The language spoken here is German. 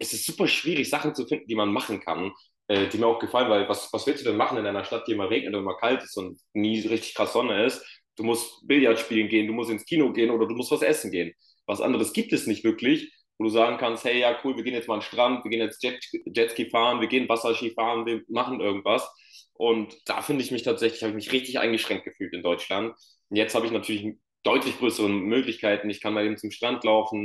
ist es super schwierig, Sachen zu finden, die man machen kann äh, die mir auch gefallen, weil was, was willst du denn machen in einer Stadt, die immer regnet und immer kalt ist und nie so richtig krass Sonne ist? Du musst Billard spielen gehen, du musst ins Kino gehen oder du musst was essen gehen. Was anderes gibt es nicht wirklich, wo du sagen kannst, hey, ja, cool, wir gehen jetzt mal an den Strand, wir gehen jetzt Jet, Jetski fahren, wir gehen Wasserski fahren, wir machen irgendwas. Und da finde ich mich tatsächlich, habe ich mich richtig eingeschränkt gefühlt in Deutschland. Und jetzt habe ich natürlich deutlich größere Möglichkeiten. Ich kann mal eben zum Strand laufen,